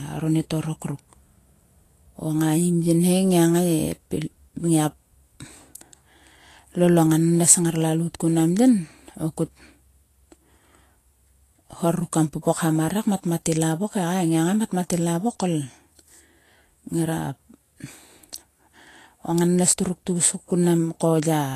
ni torok ruk. O nga im yin he ngia ngia lol o ngannes ngar lalout kun mnan yin. O kut hor ruk kam popokham mar he kmatmat ila vok. Ai ngai ngai matmat ila vok kol ngira o ngannes ruk tgus kun nam ko ya.